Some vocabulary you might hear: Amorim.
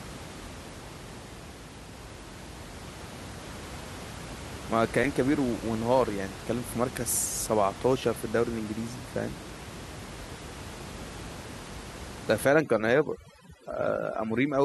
ما كان كبير و- وانهار يعني بتتكلم في مركز 17 في الدوري الانجليزي فاهم ده فعلا كان هيهبط آه اموريم اول